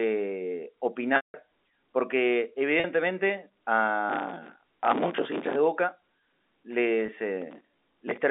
de opinar, porque evidentemente a, muchos hinchas de boca les, eh, les